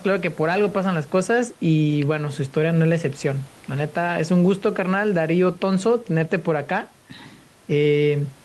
claro que por algo pasan las cosas y bueno, su historia no es la excepción. La neta, es un gusto, carnal, Darío Tonso, tenerte por acá. Eh,